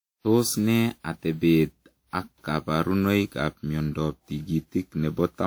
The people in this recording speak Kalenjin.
Tos nee atepeet ak kaparunoik ap miondoop tigitik nepoo